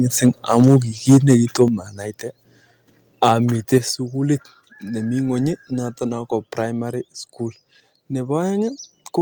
missing nebo aeng ko